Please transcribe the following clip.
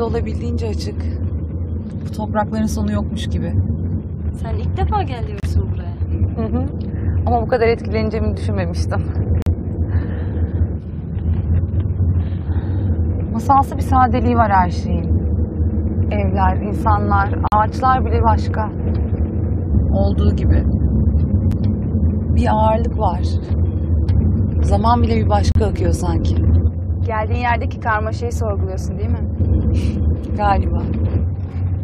de olabildiğince açık toprakların sonu yokmuş gibi. Sen ilk defa geliyorsun buraya. Hı hı. Ama bu kadar etkileneceğimi düşünmemiştim. Masalsı bir sadeliği var her şeyin. Evler, insanlar, ağaçlar bile başka. Olduğu gibi. Bir ağırlık var. Zaman bile bir başka akıyor sanki. Geldiğin yerdeki karmaşayı sorguluyorsun değil mi? Galiba.